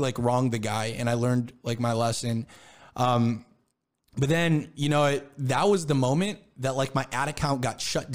like wronged the guy and I learned like my lesson. Um, but then, you know, it, that was the moment that like my ad account got shut